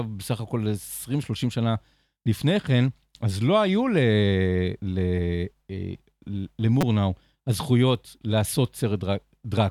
בסך הכל 20-30 שנה לפני כן, אז לא היו ל, ל, אה, למורנאו הזכויות לעשות סרט